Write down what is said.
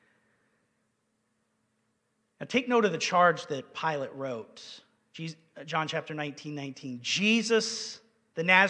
Now take note of the charge that Pilate wrote. Uh, John chapter 19, 19. Jesus the